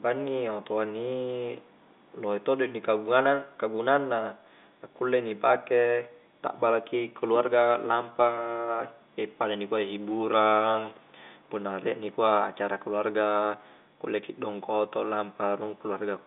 inni otoa inni lohe todo ni kaguga-kagunanna na kulle ni pake takbala ki keluarga lampa paling nikua hibburang punna riek nikua acara keluarga, kulle ki dongko oto' lampa rung